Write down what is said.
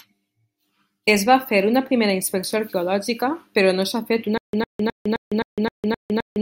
Es va fer una primera inspecció arqueològica però no s'ha fet una